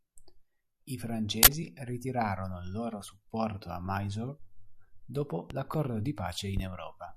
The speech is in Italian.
I francesi ritirarono il loro supporto a Mysore dopo l'accordo di pace in Europa.